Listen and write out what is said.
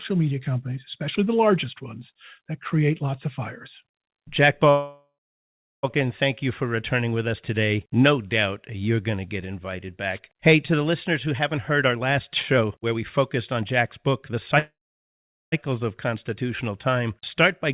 media companies, especially the largest ones, that create lots of fires. Jack Balkin, thank you for returning with us today. No doubt you're going to get invited back. Hey, to the listeners who haven't heard our last show where we focused on Jack's book, The Cycles of Constitutional Time, start by